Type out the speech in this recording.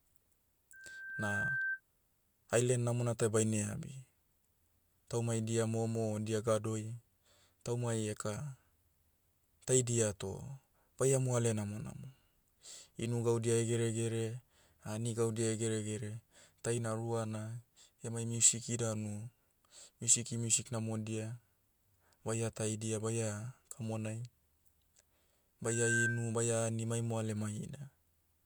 na, ailen namona tai baine heabi. Taumai dia momo o dia gadoi, taumai eka, taidia toh, baia moale namonamo. Inu gaudia hegeregere, ani gaudia hegeregere, taina rua na, emai miusiki danu, miusiki music namodia, baia taidia baia, kamonai, baia inu baia ani mai moalemai ida.